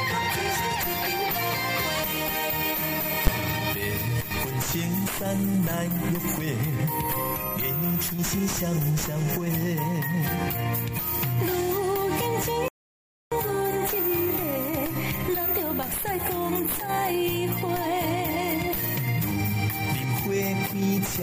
情深难约会，愿你天心相相会。如今只阮一个，咱着目屎讲再会。花开